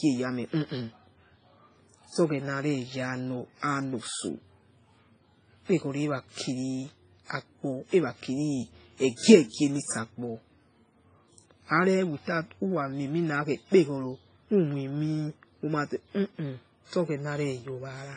yame huhu zoghena reyanotso ikpegoro erakira gbo era kiri egiegie nitsa agbo are without ura moi ikpegoro umoimu de huhu zoge nareyowara